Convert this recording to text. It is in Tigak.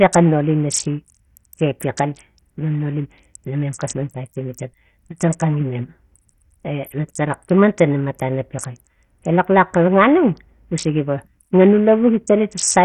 vexa noli nasi epexal mem noli mem xas mem paiti tang batangxangimem e mem tarax tumas tana matan epexal. Elaxlax lo nganang usigi vo nganu lavu vo gi tarai ta